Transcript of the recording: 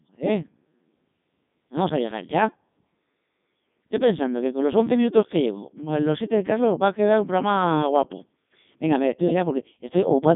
Joder. Vamos a llegar ya. Estoy pensando que con los 11 minutos que llevo, más los 7 de Carlos, va a quedar un programa guapo. Venga, me despido ya porque estoy ocupando